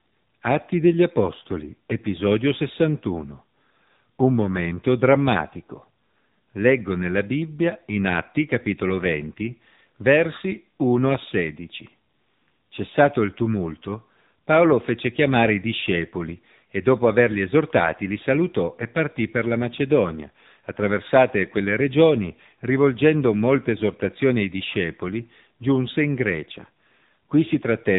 Atti degli Apostoli, episodio 61. Un momento drammatico. Leggo nella Bibbia in Atti capitolo 20, versi 1 a 16. Cessato il tumulto, Paolo fece chiamare i discepoli e dopo averli esortati li salutò e partì per la Macedonia, attraversate quelle regioni, rivolgendo molte esortazioni ai discepoli, giunse in Grecia. Qui si trattenne